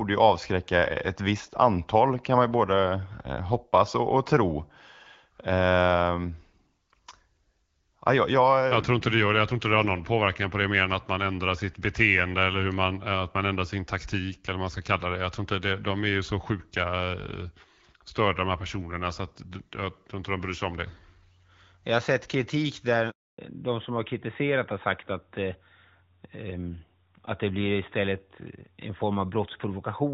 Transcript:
ju avskräcka ett visst antal kan man ju både eh, hoppas och, och tro. Ehm, Ja, jag, jag, jag, tror inte det gör det. Jag tror inte det har någon påverkan på det mer än att man ändrar sitt beteende eller hur man, eh, att man ändrar sin taktik eller vad man ska kalla det. Jag tror inte det, de är ju så sjuka eh, störda de här personerna så att jag tror inte de bryr sig om det. Jag har sett kritik där eh, de som har kritiserat har sagt att, eh, ehm, att det blir istället en form av brottsprovokation.